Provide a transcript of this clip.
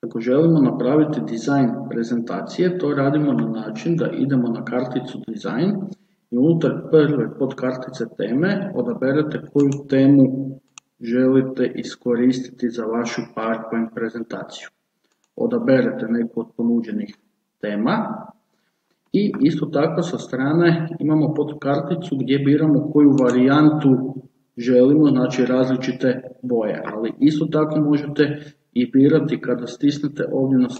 Ako želimo napraviti dizajn prezentacije, to radimo na način da idemo na karticu dizajn i unutar prve podkartice teme odaberete koju temu želite iskoristiti za vašu PowerPoint prezentaciju. Odaberete neku od ponuđenih tema i isto tako sa strane imamo podkarticu gdje biramo koju varijantu želimo, znači različite boje, ali isto tako možete i birati kada stisnete na